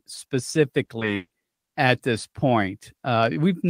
specifically at this point. Uh, we've